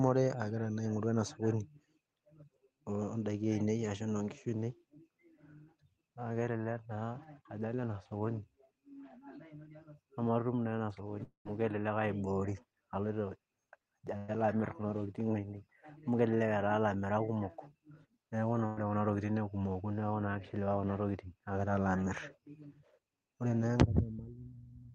aigiata naa aing'oru ena sokoni oodaikin ainei, naa kelelek naa ajo Alp ena sokoni, nematum naa ena sokoni amu kelelek aiboorie aloito ajo atum ntokitin ainei. amu elelek etaa ilamirak kumok, ore Kuna tokitin tenkumoki naa kishilowa Kuna tokitin agira alo amir. ore naaore